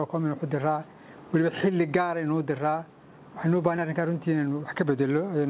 kooban baynu waxu diraa weliba xilli gaaraynu u diraa waxaynu u arrinkaa runtii inaynu wax ka bedelo ayaynu